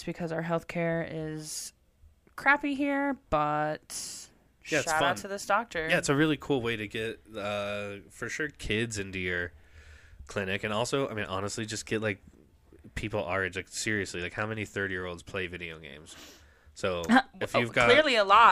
because our healthcare is crappy here, but yeah, shout out to this doctor. Yeah, it's a really cool way to get uh, for sure kids into your clinic, and also, I mean, honestly, just get like people our age. Like seriously, like how many thirty year olds play video games? So if oh, you've got clearly a lot